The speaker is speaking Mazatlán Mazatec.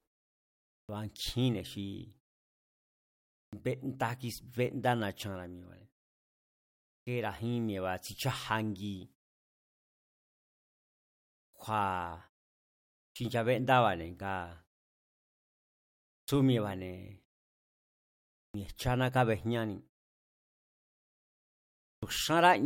tu̱a nkjínne̱ xi bendákis, béndá na̱chanra̱ mi̱e̱ba̱ne̱, kera̱jín mi̱e̱ba̱ tsichájangi kju̱a̱ xi nchabendába̱ne̱ ngaa̱ tsúmi̱e̱ba̱ne̱, mi̱e̱jcháná kábejñáni tu̱ xárá